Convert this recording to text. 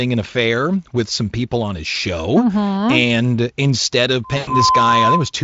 an affair with some people on his show, mm-hmm. and instead of paying this guy, I think it was two